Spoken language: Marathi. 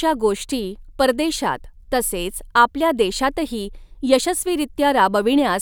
गोष्टी परदेशात तसेच आपल्या देशातही यशस्वीरीत्या राबविण्यास